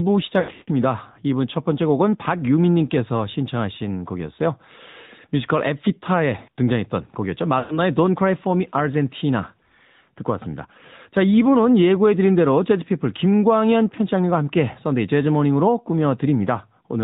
시작했습니다. 2부 첫 번째 곡은 박유민님께서 신청하신 곡이었어요. 뮤지컬 에피타에 등장했던 곡이었죠. 마돈나의 Don't Cry For Me Argentina 듣고 왔습니다. 자, 2부는 예고해드린 대로 재즈피플 김광현 편집장님과 함께 썬데이 재즈모닝으로 꾸며드립니다. 오늘은